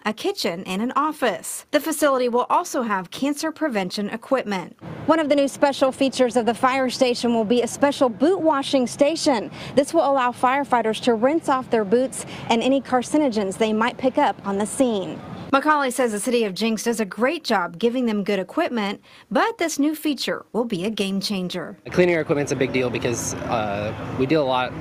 a kitchen, and an office. The facility will also have cancer prevention equipment. One of the new special features of the fire station will be a special boot washing station. This will allow firefighters to rinse off their boots and any carcinogens they might pick up on the scene. Macaulay says the city of Jenks does a great job giving them good equipment, but this new feature will be a game changer. Cleaning our equipment's a big deal because uh, we deal a lot